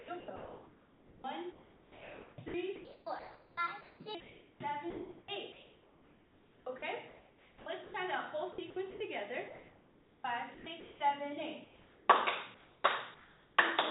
you'll go one, two, three, four, five, six, seven, eight. Okay? So let's try that whole sequence together. Five, six, seven, eight.